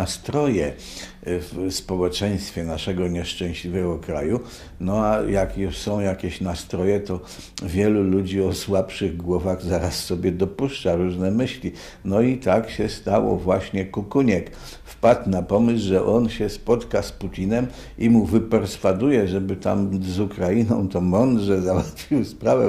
nastroje Y, w społeczeństwie naszego nieszczęśliwego kraju. No a jak już są jakieś nastroje, to wielu ludzi o słabszych głowach zaraz sobie dopuszcza różne myśli. No i tak się stało właśnie Kukuniek. Wpadł na pomysł, że on się spotka z Putinem i mu wyperswaduje, żeby tam z Ukrainą to mądrze załatwił sprawę,